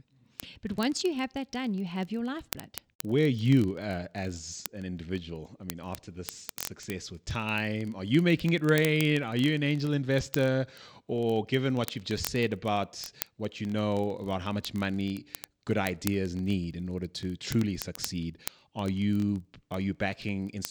But once you have that done, you have your lifeblood where you uh, as an individual i mean after this success with Tyme are you making it rain are you an angel investor or given what you've just said about what you know about how much money good ideas need in order to truly succeed are you are you backing